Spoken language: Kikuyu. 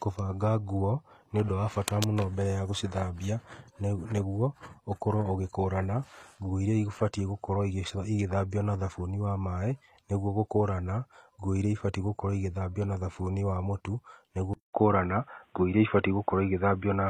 Kũbanga nguo nĩ ũndũ wa bata mũno mbere ya gũcithambia ,nĩguo ũkorwo ũgĩkũrana nguo iria ĩbatie gũkorwo igĩthambio na thabuni wa maaĩ, nĩguo gũkũrana nguo iria ibatie gũkorwo ĩgĩthambio na thabuni wa mũtu, nĩguo gũkũrana nguo iria ibatiĩ gũkorwo igĩthambio na